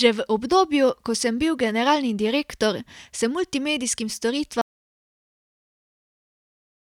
Že v obdobju, ko sem bil generalni direktor, sem multimedijskim storitvam